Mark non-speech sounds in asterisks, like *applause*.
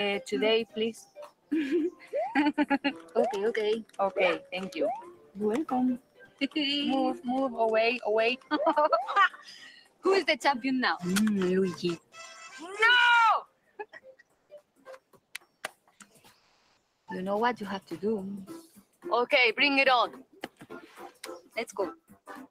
today, please. *laughs* okay, okay. Okay, thank you. You're welcome. *laughs* move, move, away, away. Who is the champion now? Mm, Luigi. You know what you have to do. Okay, bring it on. Let's go.